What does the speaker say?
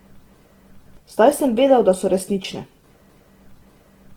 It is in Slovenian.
Zdaj sem vedel, da so resnične.